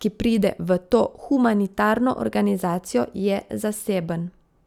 ki pride v to humanitarno organizacijo, je zaseben.